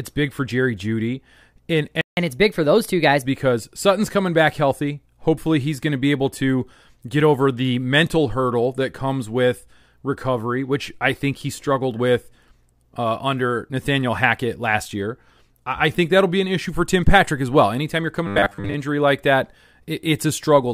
It's big for Jerry Jeudy. And and it's big for those two guys because Sutton's coming back healthy. Hopefully he's going to be able to get over the mental hurdle that comes with recovery, which I think he struggled with uh, under Nathaniel Hackett last year. I, I, think that'll be an issue for Tim Patrick as well. Anytime you're coming back from an injury like that, it, it's a struggle